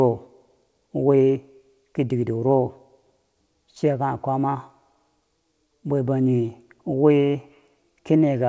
win ke dikero chiya kanghe kwaama wii bwebangjing win ki neka